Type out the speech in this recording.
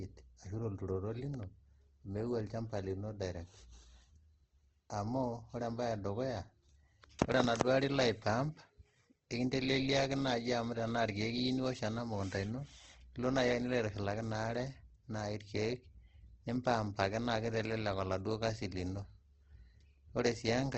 ashu te lturoto meeu olchamba lino direct amuu ore embaye edukuya naa nado are ilo aipaamp nikinteleleliaki naai amu ore tenaa irkeek iyeu niosh ana mukunta ino nilo naii aitushulaki enaare naai irkeek nimpaamp ake naa keitelelek enado kasi lino, ore sii enkae